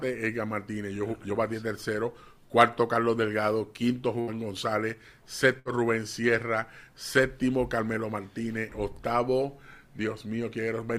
bate Edgar Martínez, yo, yo batí tercero cuarto Carlos Delgado, quinto Juan González, sexto Rubén Sierra, séptimo Carmelo Martínez, octavo Dios mío, quiero Bernie